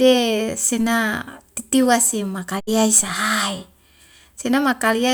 sena titiwa simakaliay sahae e senamakaliay